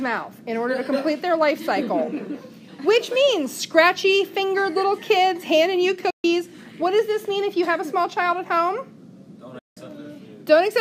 mouth in order to complete their life cycle. Which means scratchy fingered little kids handing you cookies. What does this mean if you have a small child at home? Don't accept their food. Don't accept